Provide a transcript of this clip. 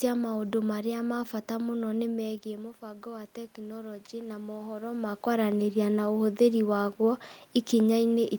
cia maũndũ marĩa ma bata mũno nĩ mĩgiĩ mũbango wa tekinoronjĩ ya moohoro na kwaranĩria na ũhũthĩri waguo ikinya-inĩ